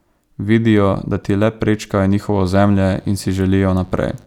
Vidijo, da ti le prečkajo njihovo ozemlje in si želijo naprej.